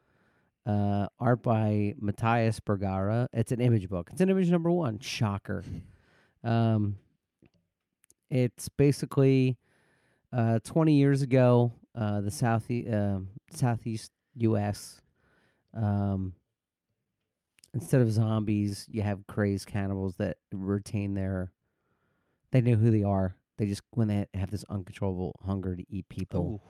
Uh, art by Matías Bergara. It's an image book. It's an image number one. Shocker. Um, it's basically uh, 20 years ago, uh, the south uh, southeast U.S. Um, instead of zombies, you have crazed cannibals that retain their. They know who they are. They just when they have this uncontrollable hunger to eat people, Ooh.